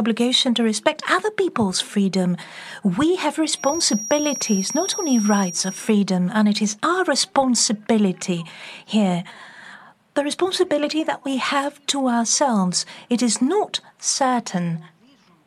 obligation to respect other people's freedom. We have responsibilities, not only rights of freedom, and it is our responsibility here. The responsibility that we have to ourselves. It is not certain